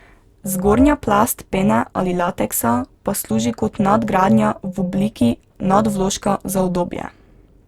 Zgornja plast pene ali lateksa pa služi kot nadgradnja v obliki nadvložka za udobje.